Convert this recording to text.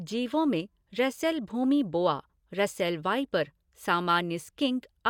जीवों में रसेल भूमी बोआ, रसेल वाइपर, सामान्य स्किंक